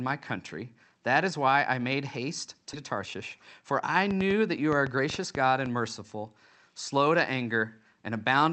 my country? That is why I made haste to to Tarshish, for I knew that you are a gracious God and merciful, slow to anger, and abounding